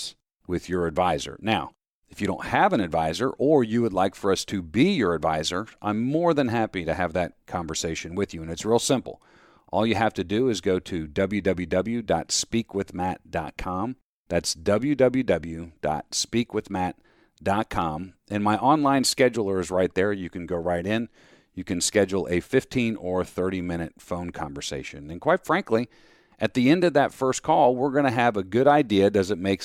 with your advisor. Now, if you don't have an advisor or you would like for us to be your advisor, I'm more than happy to have that conversation with you. And it's real simple. All you have to do is go to www.speakwithmatt.com. That's www.speakwithmatt.com, And my online scheduler is right there. You can go right in. You can schedule a 15 or 30 minute phone conversation. And quite frankly, at the end of that first call, we're going to have a good idea. Does it make